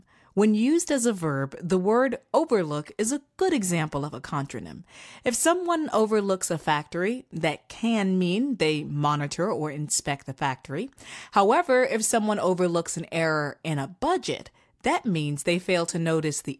When used as a verb, the word overlook is a good example of a contronym. If someone overlooks a factory, that can mean they monitor or inspect the factory. However, if someone overlooks an error in a budget, that means they fail to notice the